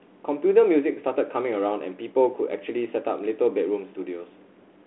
computer music started coming around and people could actually set up little bedroom studios